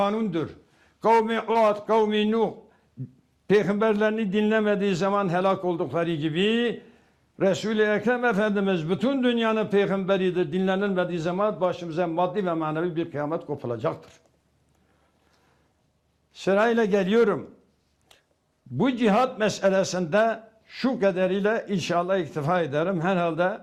kanundur. Kavmi Ad, kavmi Nuh peygamberlerini dinlemediği zaman helak oldukları gibi Resul-i Ekrem Efendimiz bütün dünyanın peygamberidir. Dinlenilmediği zaman başımıza maddi ve manevi bir kıyamet kopulacaktır. Sırayla geliyorum. Bu cihat meselesinde şu kadarıyla inşallah iktifa ederim. Herhalde